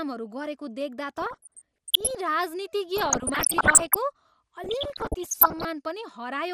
कामहरू गरेको देख्दा त यी राजनितिज्ञहरूमाथि रहेको अलिकति सम्मान पनि हरायो